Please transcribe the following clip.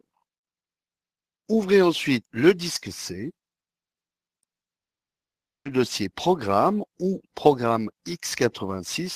Ouvrez ensuite le disque C, dossier Programme ou Programme x86